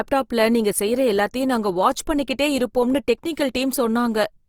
லேப்டாப்ல நீங்க செய்யற எல்லாத்தையும் நாங்க வாட்ச் பண்ணிக்கிட்டே இருப்போம்னு டெக்னிக்கல் டீம் சொன்னாங்க.